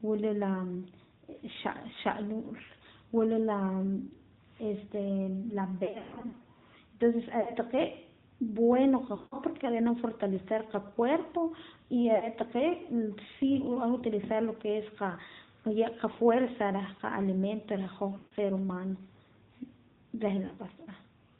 wula la xa'luul wula la este la berro entonces are' taqee' bueno qahoj porque rinan koon fortalecer qacuerpo y are' taqee' sí rib'an utilizar lo que es la qa ye'ra qafuerza reh qalimento reh hoj ser humano.